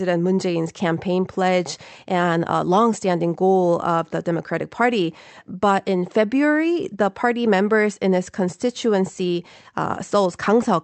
Moon Jae-in's campaign pledge and a long-standing goal of the Democratic Party. But in February, the party members in his constituency, uh, Seoul's Gangseo-gap,